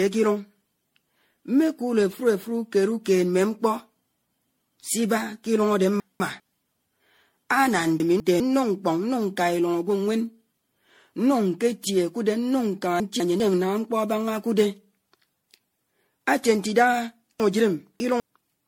kírùñ mmékùd áfùdáfùd ùkéd mmé mkpó síbá kírùñ ádé mmá áná ñté ámì ñnùñ mkpóñ, ñnùñ ñká ílùñ ágwòñwen ñnùñ nkétié ñnùñ ñkámá ányén ñchiéñ náñá mkpò ábáñá kùdé, átié ñtídáhá írùñ ájídém